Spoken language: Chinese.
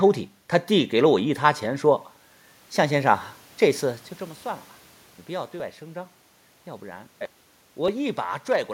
抽屉，她递给了我一沓钱，说：“向先生，这次就这么算了吧，你不要对外声张。”要不然，哎，我一把拽过